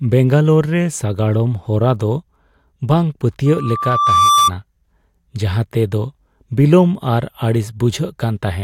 ᱵᱮᱝᱜᱟᱞᱳᱨ ᱨᱮ ᱥᱟᱜᱟᱲᱚᱢ ᱦᱚᱨᱟ ᱫᱚ ᱵᱟᱝ ᱯᱟᱹᱛᱭᱟᱹᱜ ᱞᱮᱠᱟ ᱛᱟᱦᱮᱸᱠᱟᱱᱟ, ᱡᱟᱦᱟᱸᱛᱮ ᱫᱚ ᱵᱤᱞᱚᱢ ᱟᱨ ᱟᱹᱲᱤᱥ ᱵᱩᱡᱷᱟᱹᱜ ᱠᱟᱱ ᱛᱟᱦᱮᱸᱜ